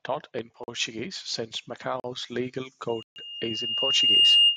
taught in Portuguese since Macau's legal code is in Portuguese.